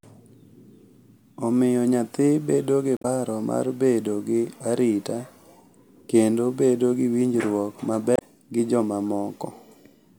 Omiyo nyathi bedo gi paro mar bedo gi arita kendo bedo gi winjruok maber gi jomamoko.